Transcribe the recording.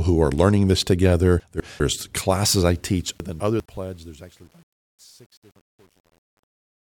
who are learning this together. There's classes I teach other than Pledge. There's actually like six different courses that I teach mm-hmm.